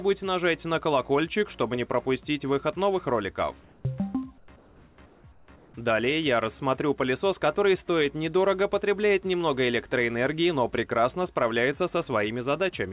забудь нажать на колокольчик, чтобы не пропустить выход новых роликов. Далее я рассмотрю пылесос, который стоит недорого, потребляет немного электроэнергии, но прекрасно справляется со своими задачами.